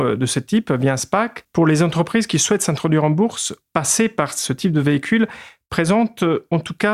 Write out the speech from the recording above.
euh, de ce type via SPAC, pour les entreprises qui souhaitent s'introduire en bourse, passer par ce type de véhicule présente euh, en tout cas